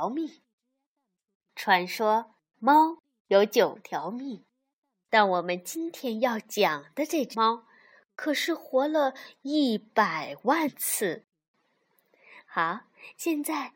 命。传说猫有九条命，但我们今天要讲的这只猫可是活了一百万次。好，现在